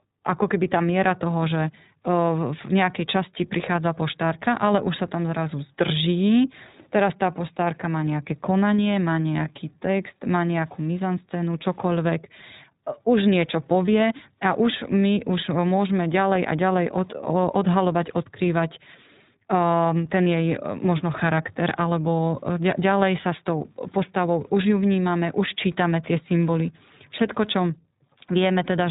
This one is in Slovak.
ako keby tá miera toho, že v nejakej časti prichádza poštárka, ale už sa tam zrazu zdrží. Teraz tá poštárka má nejaké konanie, má nejaký text, má nejakú mizanscénu, čokoľvek už niečo povie a už my už môžeme ďalej a ďalej od, odhalovať, odkrývať um, ten jej e, možno charakter, alebo e, ďalej sa s tou postavou už ju vnímame, už čítame tie symboly. Všetko, čo Vieme teda,